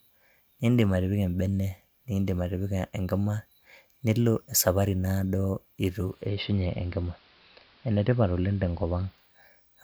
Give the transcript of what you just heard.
nindim atipika embene nindim atipika enkima nilo esapari naado itu eishunye enkima enetipat oleng tenkop ang